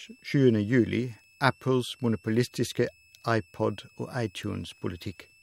7. juli Apples monopolistiske iPod- og iTunes-politikk.